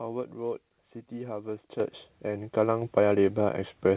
Howard Road City Harvest Church and Kallang Paya Lebar Expressway